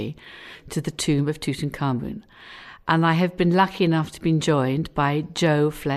to the tomb of Tutankhamun. And I have been lucky enough to be joined by Jo